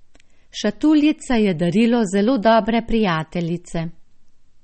Šatuljica je darilo zelo dobre prijateljice.